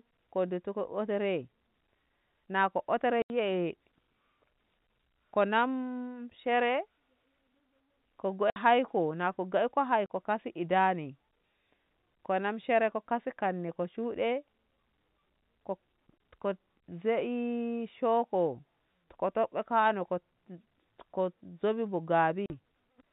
ko dutu ko hotere na ko hotere ye ko nam shere ko ngoi haiho nako ngoi ko haiho fasi idani ko nam shere ko si ka ni ko shuɗe ko ko ze'e shoho koto ko kano ko zobbi ba gabi